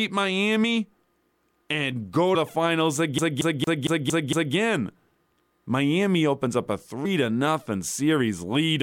Miami and go the finals again. Miami opens up a 3 to nothing series lead